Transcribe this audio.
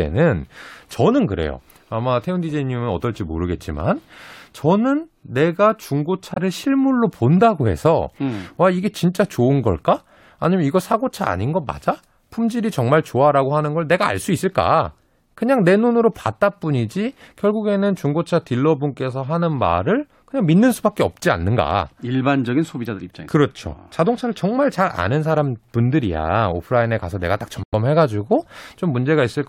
때는 저는 그래요. 아마 태훈 디제이님은 어떨지 모르겠지만. 저는 내가 중고차를 실물로 본다고 해서 음. 와 이게 진짜 좋은 걸까? 아니면 이거 사고차 아닌 거 맞아? 품질이 정말 좋아라고 하는 걸 내가 알 수 있을까? 그냥 내 눈으로 봤다 뿐이지 결국에는 중고차 딜러분께서 하는 말을 그냥 믿는 수밖에 없지 않는가. 일반적인 소비자들 입장에서. 그렇죠. 아. 자동차를 정말 잘 아는 사람 분들이야 오프라인에 가서 내가 딱 점검해가지고 좀 문제가 있을